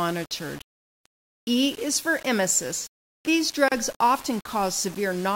monitored. E is for emesis. These drugs often cause severe